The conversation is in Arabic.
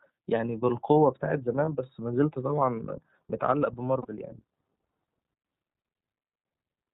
يعني بالقوة بتاعت زمان بس ما زلت طبعا متعلق بمارفل يعني